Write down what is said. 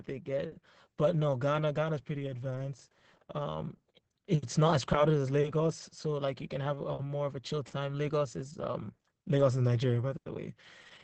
they get. But no, Ghana, Ghana's pretty advanced. Um, it's not as crowded as Lagos, so like you can have a more of a chill time. Lagos is um Lagos is Nigeria, by the way.